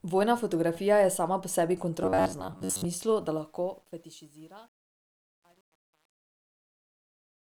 Vojna fotografija je sama po sebi kontroverzna v smislu, da lahko fetišizira ali pa vsaj estetizira